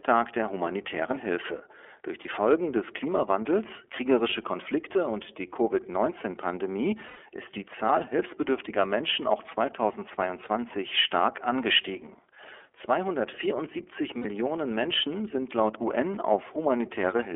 Welttag der humanitären Hilfe. Durch die Folgen des Klimawandels, kriegerische Konflikte und die Covid-19-Pandemie ist die Zahl hilfsbedürftiger Menschen auch 2022 stark angestiegen. 274 Millionen Menschen sind laut UN auf humanitäre